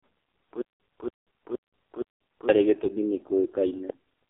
Kũnyiha hatarĩ gĩtũmi kĩũĩkaine.